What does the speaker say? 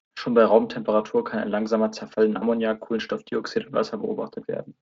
Schon bei Raumtemperatur kann ein langsamer Zerfall in Ammoniak, Kohlenstoffdioxid und Wasser beobachtet werden.